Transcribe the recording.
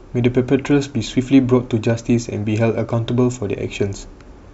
may the perpetrators be swiftly brought to justice and be held accountable for their actions